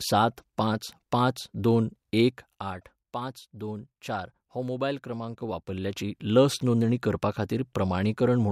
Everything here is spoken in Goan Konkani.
सात पांच पांच दोन एक आठ पांच दोन चार हो मोबायल क्रमांक वापरतल्याची लस नोंदणी करपाखातीर प्रमाणीकरण